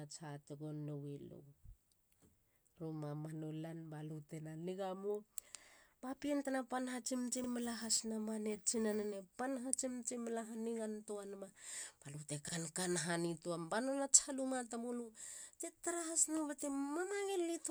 nats hatego nou i lu turu mamanu lan ba lu tena nigamou ba pien tena pan ha tsimtsimala has nama ne tsinanen e pan ha tsimtsimala hanigantoa nama balute kankanaha nituam ba nonei haluma tamulu te tara hasno bete mamangil nitua